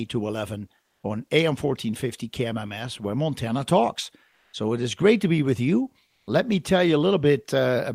to 11 on AM 1450 KMMS, where Montana talks. So it is great to be with you. Let me tell you a little bit uh,